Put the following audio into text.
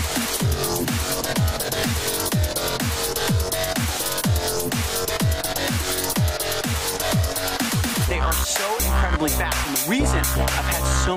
incredibly fast. And the reason I've had so